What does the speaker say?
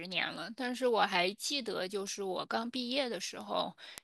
年了，但是我还记得，就是我刚毕业的时候，